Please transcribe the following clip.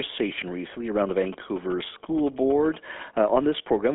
conversation recently around the Vancouver School Board. Uh, on this program, we